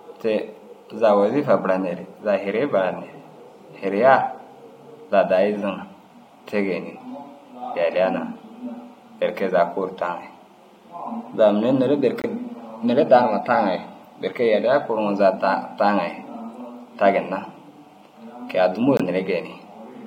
Te zaga woziifa buraneere zaga hiriye burande hiriyaa zaga daa izzi ŋa te geenii. Yaliya naa berke zaga kuu ru taame zaga mire neere berke neere dau numa taare berke yaliya kuruŋo zaga taa taaŋa ye ta ginna ke- i addimuu ru neere geenii.